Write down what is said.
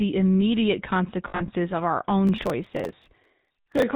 the immediate consequences of our own choices? Good